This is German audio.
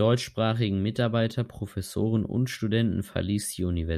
deutschsprachigen Mitarbeiter, Professoren und Studenten verließ die